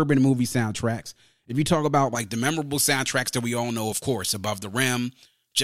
urban movie soundtracks. If you talk about like the memorable soundtracks that we all know, of course, Above the Rim,